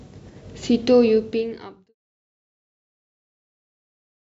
Sitoh Yih Pin Abdul Ghani Hamid and P Govindasamy